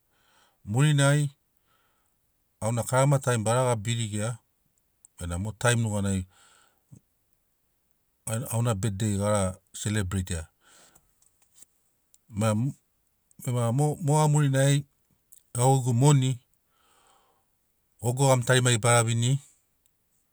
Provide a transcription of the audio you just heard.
murinai au na karama taim bara gabi virigia benamo mot aim nuganai aa- au na betdei gara selebreitia ma moga murinai au gegu moni ogogamitarimari bara viniri